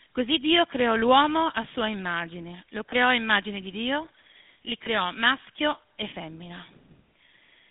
Così Dio creò l'uomo a sua immagine, lo creò a immagine di Dio, li creò maschio e femmina.